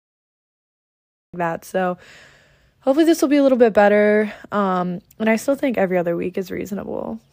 like that. So hopefully this will be a little bit better. Um, and I still think every other week is reasonable.